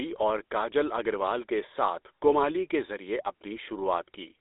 اور کاجل اگروال کے ساتھ کومالی کے ذریعے اپنی شروعات کی۔